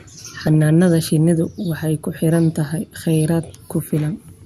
Xannaanada shinnidu waxay ku xiran tahay kheyraad ku filan.